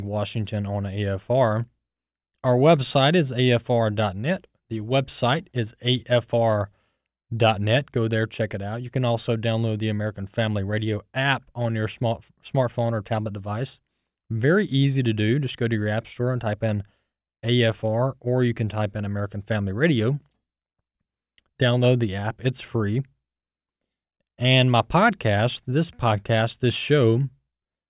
Washington on AFR. Our website is afr.net. The website is afr.net. Go there, check it out. You can also download the American Family Radio app on your smart, smartphone or tablet device. Very easy to do. Just go to your app store and type in AFR, or you can type in American Family Radio. Download the app, it's free. And my podcast, this podcast, this show,